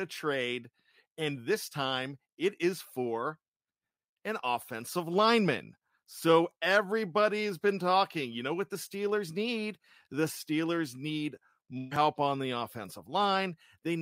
a trade, and this time it is for an offensive lineman. So everybody has been talking. You know what the Steelers need? The Steelers need help on the offensive line. They